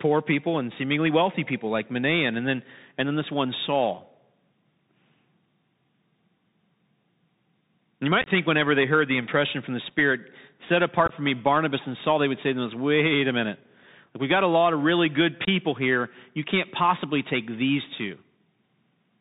poor people and seemingly wealthy people like Manaen, and then, and then this one Saul. You might think whenever they heard the impression from the Spirit, set apart for me Barnabas and Saul, they would say to them, wait a minute. Like, we got a lot of really good people here. You can't possibly take these two.